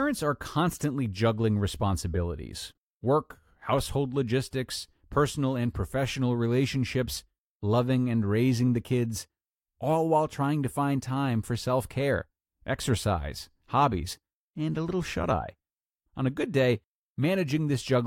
Parents are constantly juggling responsibilities work, household logistics, personal and professional relationships, loving and raising the kids, all while trying to find time for self care, exercise, hobbies, and a little shut eye. On a good day, managing this juggling